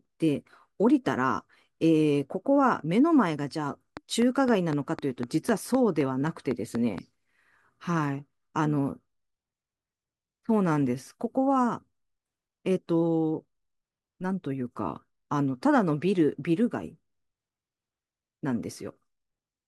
で、降りたら、えーここは目の前がじゃあ中華街なのかというと、実はそうではなくてですね、はい。あの、そうなんです。ここは、えっと、なんというか、あの、ただのビル、ビル街なんですよ。